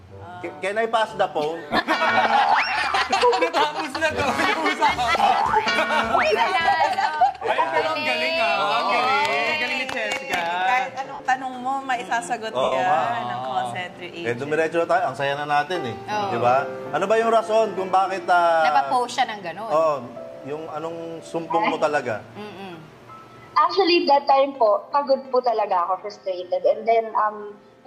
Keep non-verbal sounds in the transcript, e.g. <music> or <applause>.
Uh, Can I pass the phone? <laughs> Natapos na <laughs> na mo maisasagot Oo, yan ma. ng call center eh, agent. Eh, dumiretso na tayo. Ang saya na natin eh. Oo. Di ba? Ano ba yung rason kung bakit... ah, Napapost siya ng ganun. Oo. yung anong sumpong mo talaga? mm Actually, that time po, pagod po talaga ako, frustrated. And then, um,